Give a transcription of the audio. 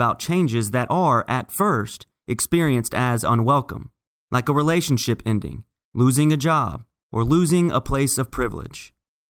about changes that are, at first, experienced as unwelcome, like a relationship ending, losing a job, or losing a place of privilege.